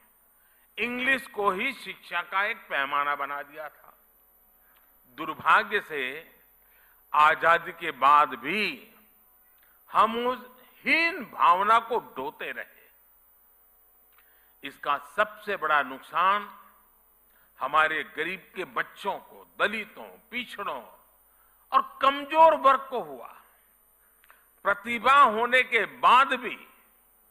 English को ही शिक्षा का एक पैमाना बना दिया था दुर्भाग्य से आजादी के बाद भी हम उस हीन भावना को डोते रहे इसका सबसे बड़ा नुकसान हमारे गरीब के बच्चों को दलितों पिछड़ों और कमजोर वर्ग को हुआ प्रतिभा होने के बाद भी